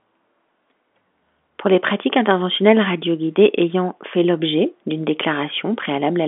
Pour les pratiques interventionnelles radioguidées ayant fait l'objet d'une déclaration préalable à